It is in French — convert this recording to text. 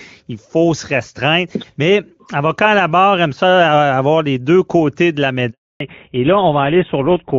il faut se restreindre. Mais Avocat à la barre aime ça euh, avoir les deux côtés de la médaille. Et là, on va aller sur l'autre